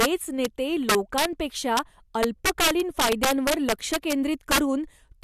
बरेच नेते लोकांपेक्षा अल्पकालीन फायद्यांवर लक्ष केंद्रित करून